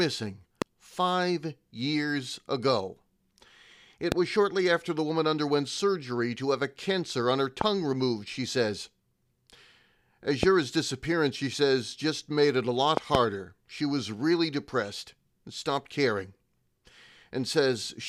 missing five years ago. It was shortly after the woman underwent surgery to have a cancer on her tongue removed, she says. Azura's disappearance, she says, just made it a lot harder. She was really depressed and stopped caring. And says she